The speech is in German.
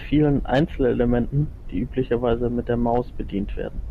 vielen Einzelelementen, die üblicherweise mit der Maus bedient werden.